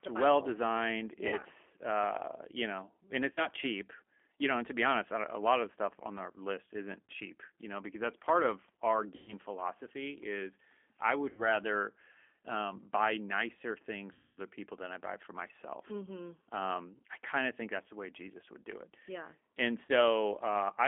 it's well designed. Yeah. It's uh, you know, and it's not cheap. You know, and to be honest, a lot of the stuff on our list isn't cheap. You know, because that's part of our giving philosophy. Is I would rather um, buy nicer things other people than I buy for myself. Mm-hmm. Um, I kind of think that's the way Jesus would do it. Yeah. And so uh, I